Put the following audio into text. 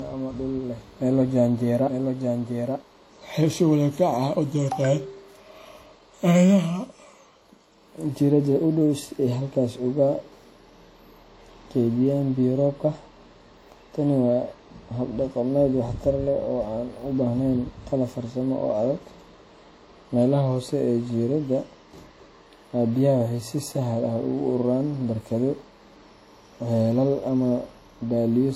ah mela jaraanjira waxay si udortan macnaha jirada 7dow si ay halkas oga ibiyaan taani wa hab dagamed wax tar leh umaleyn talo farsamo melaha hoose ee jirada aya biyaha si sahal ah oguaruran barkado celal ama.